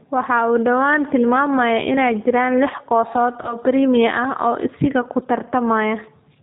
waxa uu dhawaan tilmaamay inay jiraan lix kooxood Primia ah oo isaga ku tartamaya.